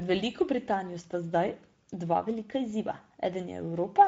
Veliko Britanijo sta zdaj dva velika izziva, eden je Evropa,